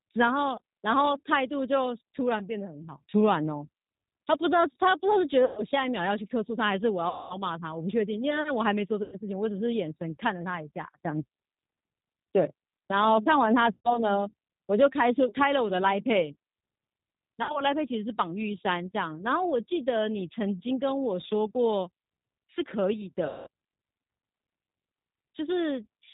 然后，然后态度就突然变得很好，突然哦，他不知道，他不知道是觉得下一秒要去客诉他，还是我要骂他，我不确定，因为我还没做这事情，我只是眼神看了他一下，这样子。对，然后看完他之呢，我就开出开了我的 l i Pay，然赖佩其实是绑玉山这样，然后我记得你曾经跟我说过是可以的，就是 se-